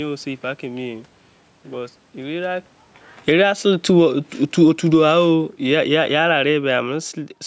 sei fa ke- mi because ere ra sebe fubo tu- dougha